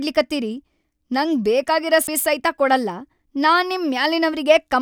ಮಾಡ್ಲಿಕತ್ತೀರಿ, ನಂಗ್ ಬೇಕಾಗಿರ ಸರ್ವೀಸ್‌ ಸೈತ ಕೊಡಲ್ಲಾ. ನಾ ನಿಮ್‌ ಮ್ಯಾಲಿನವ್ರಿಗಿ